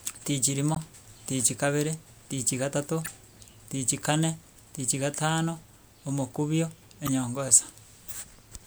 Tichi rimo, tichi kabere, tichi gatato, tichi kane, tichi gatano, omokubio, enyongosa.